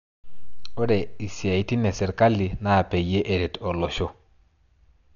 Ore isiaitin esirkali naa peyie eret olosho